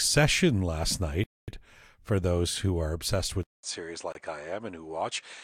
Succession last night for those who are obsessed with that series like I am and who watch.